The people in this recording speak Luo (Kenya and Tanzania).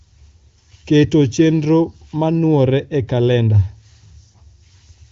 keto chenro manuore e kalenda